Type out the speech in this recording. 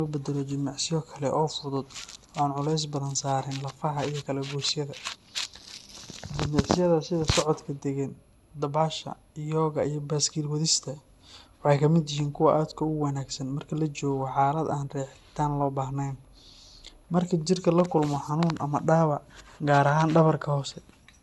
lagu beddelo jimicsiyo kale oo fudud oo aan culays badan saarin lafaha iyo kala-goysyada. Jimicsiyada sida socodka degan, dabaasha, yoga, iyo baaskiil wadista waxay ka mid yihiin kuwa aadka ugu wanaagsan marka la joogo xaalad aan rixitan loo baahnayn. Marka jirku la kulmo xanuun ama dhaawac, gaar ahaan dhabarka hoose